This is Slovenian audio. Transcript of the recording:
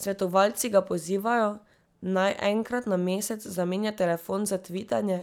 Svetovalci ga pozivajo, naj enkrat na mesec zamenja telefon za tvitanje,